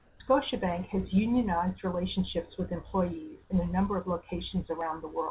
Scotiabank has unionized relationships with employees in a number of locations around the world.